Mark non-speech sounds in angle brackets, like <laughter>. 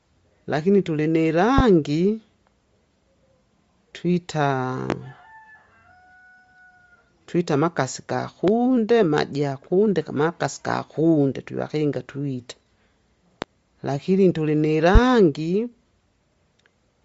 Lakini tulinirangi! twita, <noise> twita amakasi gakunde maji yakunde kamakasi gakunde twevakinga tuita. Lakini tulinirangi!